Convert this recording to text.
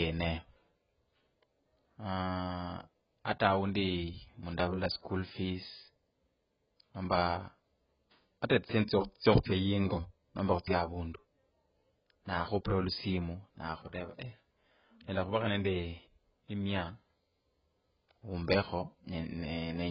yeneyo, aaaah ata aundi mundu avala school fees, nomba ata etsisendi tsyo kutsya yingo nomba khutsya avundu. Na khupira olusimu nakhureva onyela khuvakho nende imai umbekho nge ne- nenya